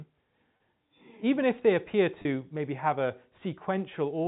even if they appear to maybe have a sequential